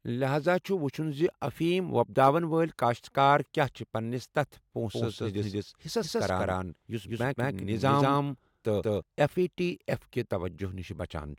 لہزا چھٖ وُچھُن زِ افیم ووپداون وٲلہِ كاشتكار كیاہ چھِ پننِس تتھ پونٛسس ہندِس حِصس كران یٗس بینك نِظام تہٕ تہٕ ایٚف اے ٹی ایٚف کہِ توجہ نِشہِ بَچان